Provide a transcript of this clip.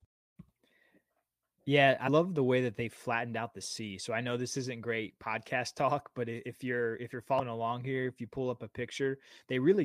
Yeah, I love the way that they flattened out the C. So I know this isn't great podcast talk, but if you're if you're following along here, if you pull up a picture, they really